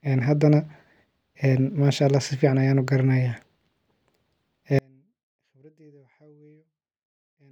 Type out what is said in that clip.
een xadana een manshaalax si ficam ayan ugaranaya,